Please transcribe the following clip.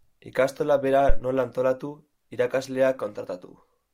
ikastola bera nola antolatu, irakasleak kontratatu...